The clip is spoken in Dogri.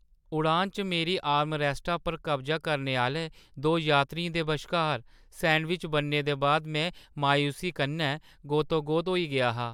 उड़ान च मेरी आर्मरैस्टा पर कब्जा करने आह्‌ले दो यात्रियें दे बश्कार सैंडविच बनने दे बाद में मायूसी कन्नै गोतोगोत होई गेआ हा।